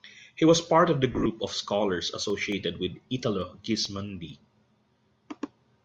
He was part of the group of scholars associated with Italo Gismondi.